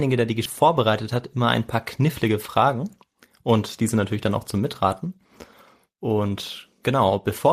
der die Geschichte vorbereitet hat, immer ein paar knifflige Fragen. Und diese natürlich dann auch zum Mitraten. Und genau, bevor